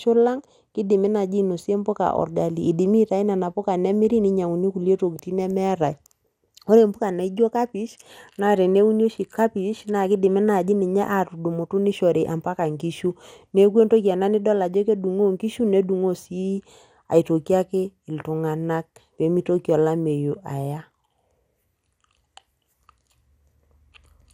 lang naa kidimi ainosie nea puka orgali ashu edimi aitayu nena puka nemiri nainyiang'uni kulie tokitin nemeetae ore mbuka naijio cabbage naa teneuni oshi cabbage naa kidimi naaji atudumu nishorii mbaka enkishu neeku entoki nidol Ajo kedungoo enkishu nedungoo aitoki ake iltung'ana pee mitoki olameyu Aya